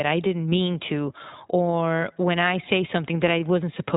I didn't mean to, or when I say something that I wasn't supposed